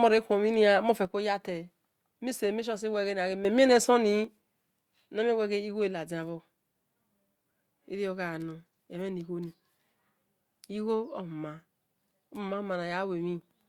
mokhuon mhin miseye yate make sure say men mienesuni igho ladianbhor iriogha nar emhin-enighoni igho ohuma igho ohuma